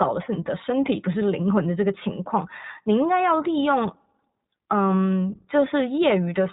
饱的是你的身体，不是灵魂的这个情况，你应该要利用，嗯，就是业余的